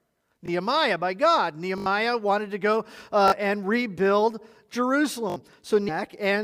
Nehemiah by God. Nehemiah wanted to go uh, and rebuild Jerusalem. So back and